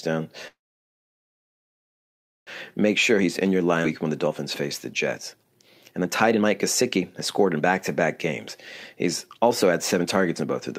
touchdowns. Make sure he's in your lineups week when the Dolphins face the Jets. And then tight end Mike Gesicki has scored in back to back games. He's also had seven targets in both of